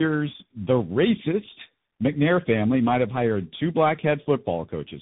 appears the racist McNair family might have hired two black head football coaches,